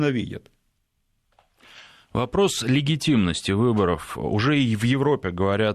ненавидят. Вопрос легитимности выборов. Уже и в Европе говорят